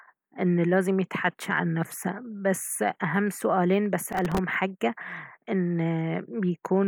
إن لازم يتحجى عن نفسه بس أهم سؤالين بسألهم حقه إن بيكون